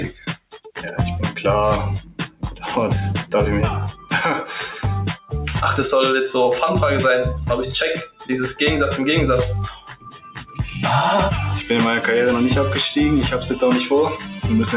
Ja, ich bin klar. Oh, das darf ich nicht. Ach, das soll jetzt so Fanfrage sein, ob ich check. Dieses Gegensatz im Gegensatz. Ah. Ich bin in meiner Karriere noch nicht abgestiegen. Ich hab's jetzt auch nicht vor. Wir müssen